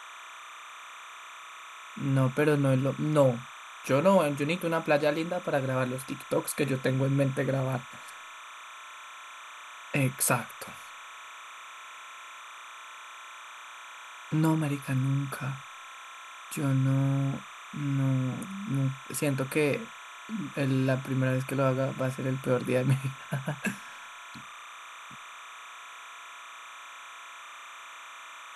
No, pero no es lo. No. Yo no, yo necesito una playa linda para grabar los TikToks que yo tengo en mente grabar. Exacto. No, marica, nunca. Yo no, no, no. Siento que el- la primera vez que lo haga va a ser el peor día de mi vida.